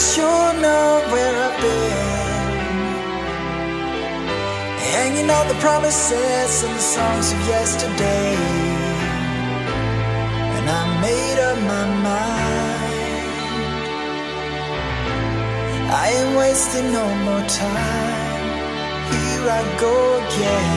sure know where I've been. Hanging on the promises and the songs of yesterday, and I made up my mind. I ain't wasting no more time. Here I go again.